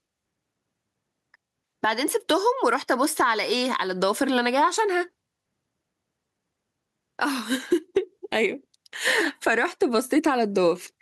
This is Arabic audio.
بعدين سبتهم ورحت ابص على ايه على الضوافر اللي انا جايه عشانها اه ايوه فروحت بصيت على الضوافر